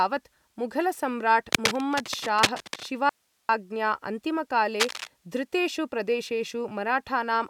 तावत्, मुघलसम्राट् मुहम्मद् शाह्, शिवाजी राज्ञा अन्तिमकाले धृतेषु प्रदेशेषु मराठानाम्